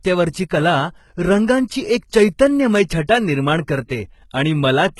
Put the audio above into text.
रस्त्यावरची कला रंगांची एक चैतन्यमय छटा निर्माण करते आणि मला